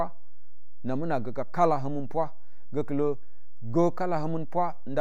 na muna gə ka kala həmɨmpwa gəkɨla gə kela həmɨnpwa nda